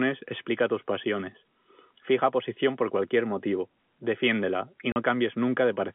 explica tus pasiones. Fija posición por cualquier motivo. Defiéndela y no cambies nunca de